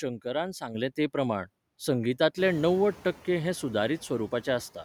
शंकरान सांगलें तेप्रमाण, संगीतांतलें णव्वद टक्के हें सुदारीत स्वरुपाचें आसता.